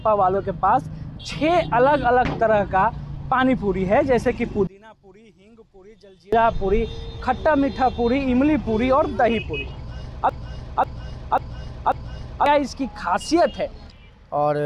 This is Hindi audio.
वालों के पास छः अलग अलग तरह का पानी पूरी है जैसे कि पुदीना पूरी हींग पूरी जलजीरा पूरी खट्टा मीठा पूरी इमली पूरी और दही पूरी अब क्या इसकी खासियत है और